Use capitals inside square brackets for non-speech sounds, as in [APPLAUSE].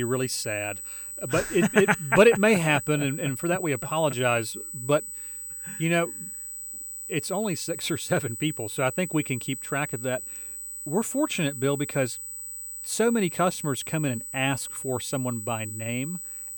really sad, but it, it [LAUGHS] but it may happen, and, and for that we apologize. But you know, it's only six or seven people, so I think we can keep track of that. We're fortunate, Bill, because so many customers come in and ask for someone by name